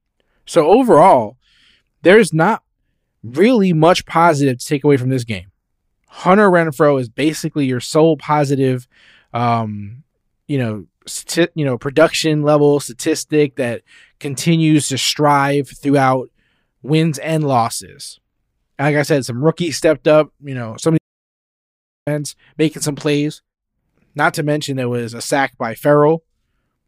So overall, there's not really much positive to take away from this game. Hunter Renfrow is basically your sole positive, um, you know, sti- you know, production level statistic that continues to strive throughout wins and losses. Like I said, some rookies stepped up. You know, some of defense, making some plays. Not to mention there was a sack by Ferrell,